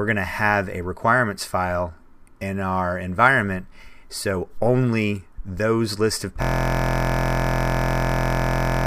going to have a requirements file in our environment so only those list of